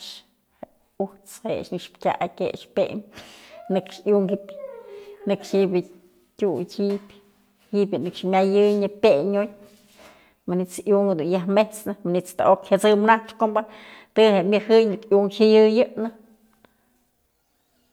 je'e ujt's je'e a'ax nëkxë tyak je'e a'ax pyembyë nëkxë i'unkë ji'ib, nëkxë ji'ibyë tyutë ji'ib, jybyë nëkx myayënyë peñotë, manyt's i'unkë dun yaj met'sne, manyt's jada'ok jyasëm naxkombë të je'e myëjënyë manytë i'unkë jayëyë'ënë.